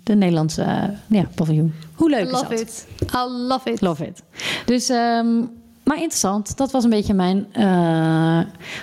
de Nederlandse eh, ja, paviljoen. Hoe leuk I love It. I love it. Love it. Dus, ehm, maar interessant. Dat was een beetje mijn...